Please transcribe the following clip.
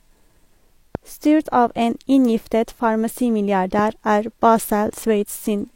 Styrt av en inngiftet farmasimilliardær er Basel Sveits sin